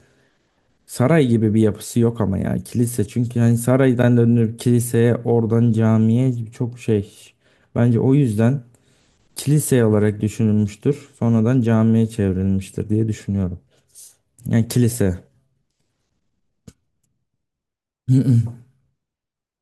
saray gibi bir yapısı yok ama ya kilise. Çünkü hani saraydan döndürüp kiliseye oradan camiye çok şey. Bence o yüzden kilise olarak düşünülmüştür. Sonradan camiye çevrilmiştir diye düşünüyorum. Yani kilise. Hı hı.